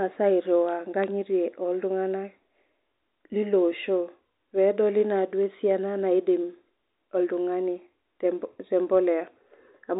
airiwaa inkagitie ooltunganak, leilo osho. peedoli naaduo esiana maidim oltungani te mpoleya,